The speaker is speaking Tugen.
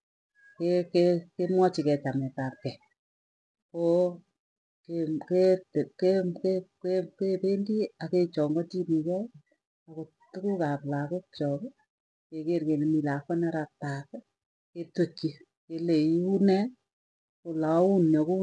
ke kemwachigei chamet ab kei. Koo ke kete kependii akechanganchinikei, akot tukuk ap lagok choki, keker kele mii lakwa neratati ketwekchi kelei iunee, kolee auni ak